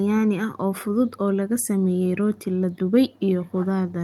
talyaani ah oo fudud oo lagu sameeyay rooti la dubay iyo khudaar